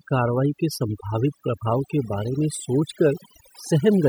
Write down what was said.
कार्रवाई के संभावित प्रभाव के बारे में सोच कर सहम